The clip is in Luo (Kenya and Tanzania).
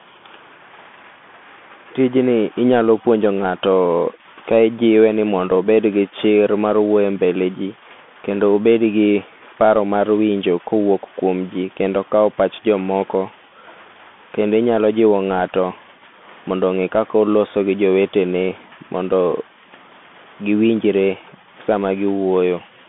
Tijni inyalo puonjo ng'ato ka ijiwe ni mondo obed gichir mar wuoyo embele jii kendo obedgi paro mar winjo kowuok kuom jii kendo kawo pach jomoko. Kendo inyalo jiwo ng'ato mondo ong'e kaka oloso gi jowetene mondo giwinjre sama giwuoyo.